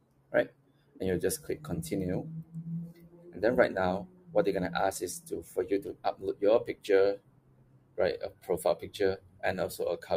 right? And you'll just click continue. And then right now, what they're gonna ask is to for you to upload your picture, right, a profile picture and also a cover